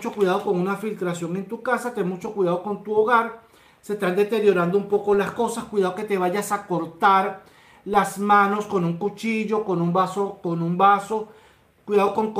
cuidado con una filtración en tu casa. Ten mucho cuidado con tu hogar. Se están deteriorando un poco las cosas. Cuidado que te vayas a cortar las manos con un cuchillo, con un vaso, con un vaso. Cuidado con